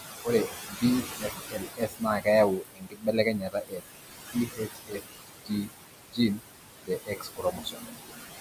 ore BFLS na keyau enkibelekenyata e PHFG gene te Xchromosome.